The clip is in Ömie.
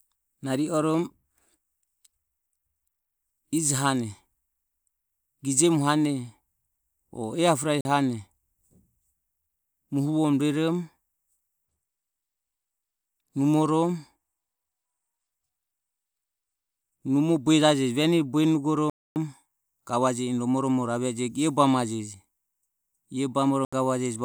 na rioromo ijohane gijomu hane o ehapurari hane muhuvoromo rueromo numoromo numo buejajeje veni bueromo gvajeje eni romomoromo rao io bamoromog